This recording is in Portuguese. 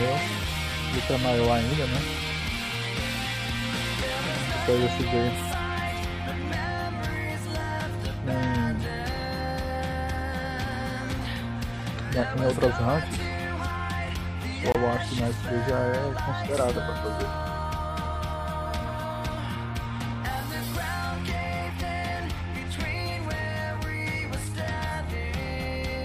eu. Luta maior ainda, né? Depois eu hum. Já que em outras ranks, eu acho que na já é considerada pra fazer.